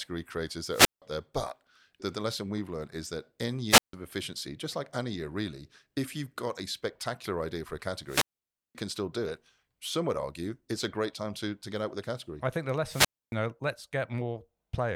category creators out there, but the, the lesson we've learned is that in years of efficiency, just like any year really, if you've got a spectacular idea for a category, can still do it. Some would argue it's a great time to, to get out with a category. I think the lesson know, let's get more players